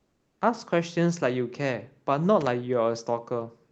ask questions like you care but not like you're a stalker